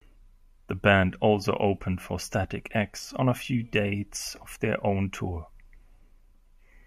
The band also opened for Static-X on a few dates of their own tour.